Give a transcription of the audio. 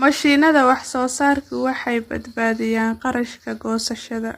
Mashiinnada wax-soo-saarka waxay badbaadiyaan kharashka goosashada.